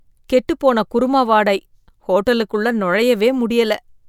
கெட்டுப்போன குருமா வாடை, ஹோட்டலுக்குள்ள நுழையவே முடியல.